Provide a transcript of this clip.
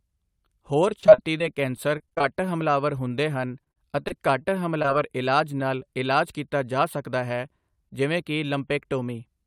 ਹੋਰ ਛਾਤੀ ਦੇ ਕੈਂਸਰ ਘੱਟ ਹਮਲਾਵਰ ਹੁੰਦੇ ਹਨ ਅਤੇ ਘੱਟ ਹਮਲਾਵਰ ਇਲਾਜ ਨਾਲ ਇਲਾਜ ਕੀਤਾ ਜਾ ਸਕਦਾ ਹੈ, ਜਿਵੇਂ ਕਿ ਲੰਪੇਕਟੋਮੀ।